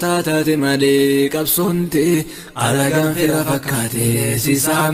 taataate malee qabsoonte alagaan fira fakkaate sisaame